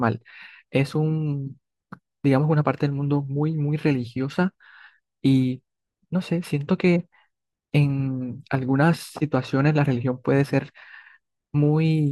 mal. Es un, digamos, una parte del mundo muy, muy religiosa y, no sé, siento que en algunas situaciones la religión puede ser muy,